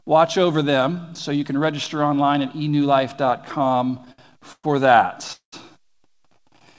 watch over them. So you can register online at enewlife.com for that.